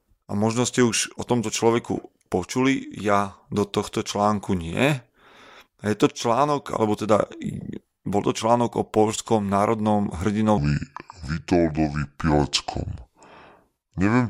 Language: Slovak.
a možno ste už o tomto človeku počuli, ja do tohto článku nie. A je to článok, alebo teda bol to článok o polskom národnom hrdinovi Vitoldovi Pileckom. Neviem,